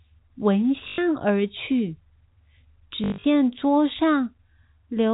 闻香而去。只见桌上留